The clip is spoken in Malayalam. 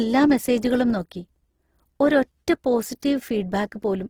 എല്ലാ മെസേജുകളും നോക്കി; ഒരൊറ്റ പോസിറ്റീവ് ഫീഡ്ബാക്ക് പോലും